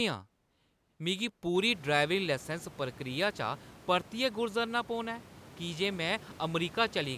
आं । मिगी पूरी ड्राइविंग लाइसैंस प्रक्रिया चा परतियै गुजरना पौना ऐ की जे में अमरीका चली